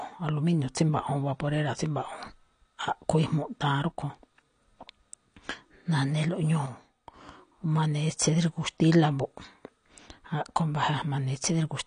al inio tsí mba̱ꞌwu̱un, vaporera tsí mba̱ꞌwu̱un. A̱ꞌkho̱ ijmuꞌ daan rúꞌkho̱, na̱ne̱lo̱ꞌ ñu̱u̱. Ma̱ne etse drígo̱o̱ xtíla̱ mbo̱ꞌ, a̱ꞌkho̱ mba̱-ma̱ne etse drígo̱o̱